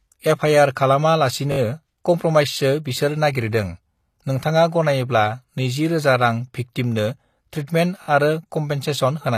F I R खालामा लासिनो कमप्रमाइसो बिसोर नागिरदों नोंथाङा गनायोब्ला नैजि रोजा रां भिक्तिमनो थ्रिथमेन्थ आरो कमपेनसेसन